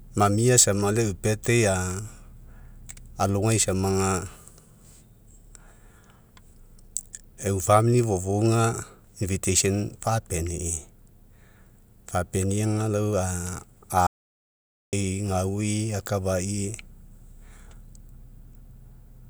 sama, lau eu alogai samaga, eu fofouga fapeni'i, fapeni'i ga, lau ei, gaui, afakai,